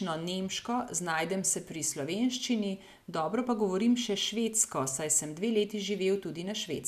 nemško, znajdem se pri slovenščini, dobro pa govorim še švedsko, saj sem dve leti živel tudi na